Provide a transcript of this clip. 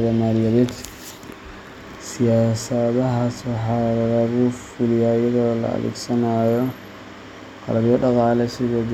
maaliyadeed. Siyaasadahaas waxaa lagu fuliyaa iyada oo la adeegsanayo qalabyo dhaqaale sida